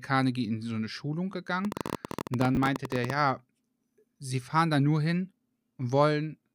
Carnegie in so eine Schulung gegangen und dann meinte der, ja, sie fahren da nur hin und wollen